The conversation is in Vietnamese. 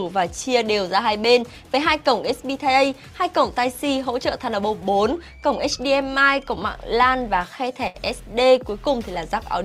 và chia đều ra hai bên với hai cổng USB Type-A, hai cổng Type-C hỗ trợ Thunderbolt 4, cổng HDMI, cổng mạng LAN và khe thẻ SD cuối cùng thì là jack audio